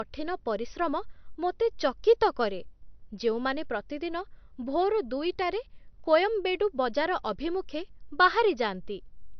କଠିନ ପରିଶ୍ରମ ମୋତେ ଚକିତ କରେ, ଯେଉଁମାନେ ପ୍ରତିଦିନ ଭୋର ଦୁଇ ଟାରେ କୋୟମ୍ବେଡୁ ବଜାର ଅଭିମୁଖେ ବାହାରି ଯାଆନ୍ତି।